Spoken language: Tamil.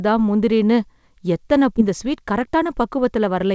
பாதாம், முந்திரின்னு எத்தன இந்த ஸ்வீட் கரெக்ட்டான பக்குவத்துல